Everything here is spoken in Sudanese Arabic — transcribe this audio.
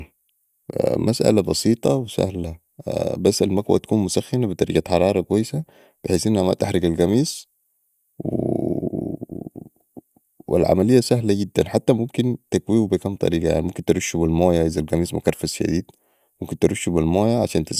مسالة بسيطة وسهله بس المكوه تكون مسخنه بي درجة حرارة كويسه بحيث إنها ما تحرق القميص والعمليه ساهله جدا حتي ممكن تكويهو بي كم طريقة يعني ممكن ترشو بي المويه لو القميص مكرفس شديد ممكن ترشو بي المويه عشان